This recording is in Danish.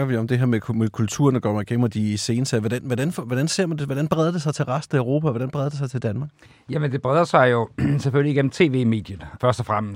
vi om det her med, med kulturen, der går man igennem, og de Hvordan, hvordan, hvordan, ser man det? hvordan breder det sig til resten af Europa, hvordan breder det sig til Danmark? Jamen, det breder sig jo selvfølgelig igennem tv-mediet, først og fremmest,